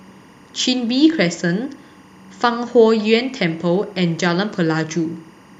Chin Bee Crescent Fang Huo Yuan Temple and Jalan Pelajau